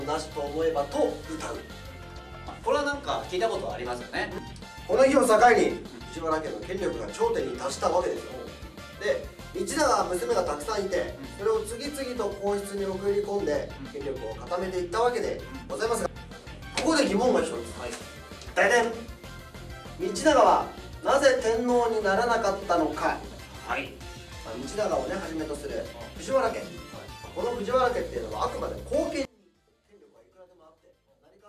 なしと思えばと歌うこれはなんか聞いたことありますよねこの日を境に藤原家の権力が頂点に達したわけですよで道長は娘がたくさんいてそれを次々と皇室に送り込んで権力を固めていったわけでございますがここで疑問が一つ、はい、大体道長はなぜ天皇にならなかったのか信長をねはじめとする藤原家この藤原家っていうのはあくまで後見に権力はいくらでもあって何か